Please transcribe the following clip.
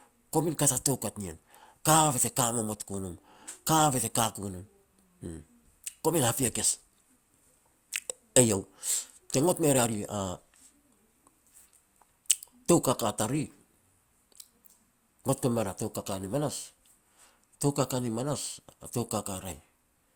komin kat a toukat nien, ka bet ka momot ku nom, ka bet te ka no nom, uuh, komin hapiakas, eiau. Te ngot me ria ri a tou kaka tariri, ngot gon me ria tou kaka ni manas, tou kaka ni manas a tou kaka raeh.